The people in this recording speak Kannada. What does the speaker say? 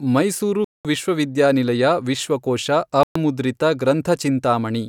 ಮೈಸೂರು ವಿಶ್ವವಿದ್ಯಾನಿಲಯ ವಿಶ್ವಕೋಶ ಅಮುದ್ರಿತ ಗ್ರಂಥಚಿಂತಾಮಣಿ